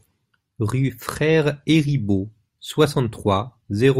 Rue Frère Héribaud, soixante-trois, zéro